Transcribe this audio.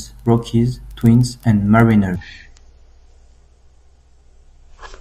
Rockies, Twins, and Mariners.